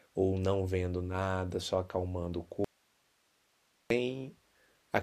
ou não vendo nada, só acalmando o corpo. tem